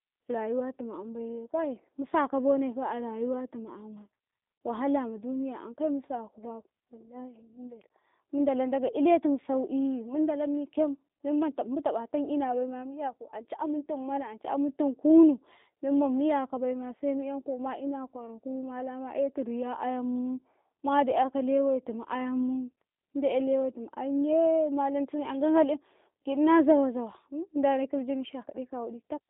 rauwatumu am baiye kai mu saka bone fa a rayuwatum am wahala ma duniya am kai musaka fa, wallahi mun ndalan dagai iletum sau'ii, mundala mike memman mu takantan inabaima mu'yako ance amuntum mana, ance amuntun kunu memman mu'yaka baima semu 'yanke ma ina kwaraku malama aetu riya ainyan mala'yaka lewai tumu aim mu da ae lewetumu yanye ma lansune an gagalyan gid na zawa zawa mun danekaye mu jani shakade kawaɗi tak.